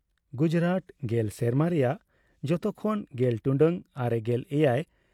ᱜᱩᱡᱨᱟᱴ ᱜᱮᱞ ᱥᱮᱨᱢᱟ ᱨᱮᱭᱟᱜ ᱡᱚᱛᱚᱠᱷᱚᱱ ᱜᱮᱞ ᱴᱩᱰᱟᱹᱜ ᱟᱨᱮᱜᱮᱞ ᱮᱭᱟᱭ